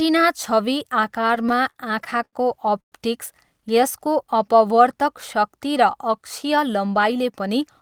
छवि आकारमा आँखाको अप्टिक्स यसको अपवर्तक शक्ति र अक्षीय लम्बाइले पनि